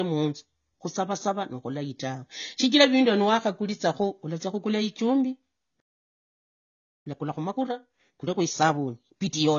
munzu, khusavasa nivulai tawe, shichira vinduyero nuwakhurizaghu ulazia khughula ijumbi, ulagula magura, uvuvekhu isavuni